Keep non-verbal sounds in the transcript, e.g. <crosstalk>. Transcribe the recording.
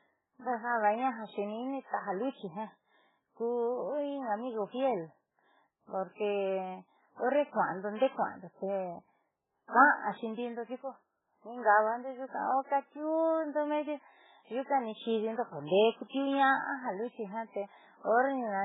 <unintelligible> ku in amigo fiel porque horre kua'ando deé kua'ando te kua'anxi ndi'ido tiuku niingaabando nyuuka a katiundo mediu nyuuka niixi'idindo ko ndeetiuuña'a ja luchi te horre